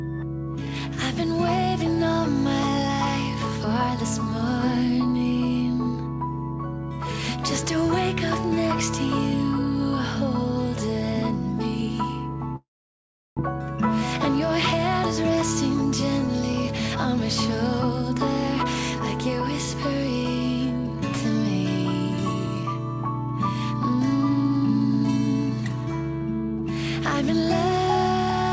waiting all my life for this morning Just to wake up next to you holding me And your head is resting gently on my shoulder Like you're whispering